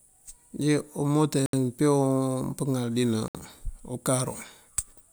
nji umota wi mpewun pëŋal dina ukaru.